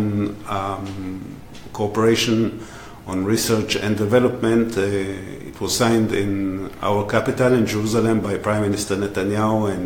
on um, cooperation on research and development. Uh, it was signed in our capital in Jerusalem by Prime Minister Netanyahu and